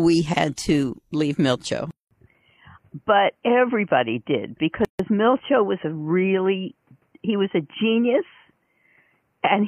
we had to leave Milcho. But everybody did because Milcho was a really, he was a genius and